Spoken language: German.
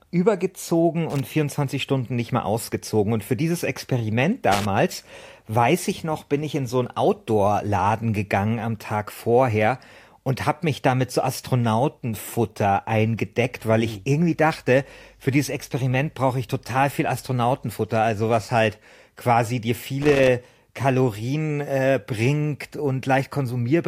übergezogen und 24 Stunden nicht mehr ausgezogen. Und für dieses Experiment damals, weiß ich noch, bin ich in so einen Outdoor-Laden gegangen am Tag vorher und habe mich damit so Astronautenfutter eingedeckt, weil ich mhm. irgendwie dachte, für dieses Experiment brauche ich total viel Astronautenfutter, also was halt quasi dir viele Kalorien äh, bringt und leicht konsumierbar